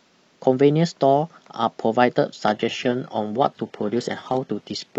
convenience store are provided suggestion on what to produce and how to display